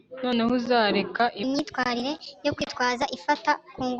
noneho uzareka imyitwarire yo kwitwaza ifata kungufu